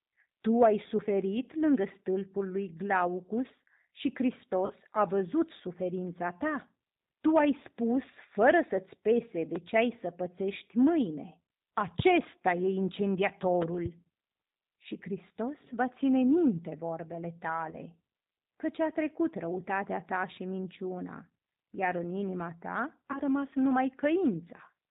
Tu ai suferit lângă stâlpul lui Glaucus și Hristos a văzut suferința ta. Tu ai spus, fără să-ți pese de ce ai să pățești mâine, acesta e incendiatorul. Și Hristos va ține minte vorbele tale căci a trecut răutatea ta și minciuna, iar în inima ta a rămas numai căința.